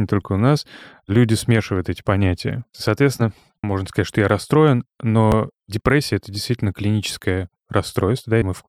не только у нас. Люди смешивают эти понятия. Соответственно, можно сказать, что я расстроен, но депрессия — это действительно клиническое расстройство, да, мы в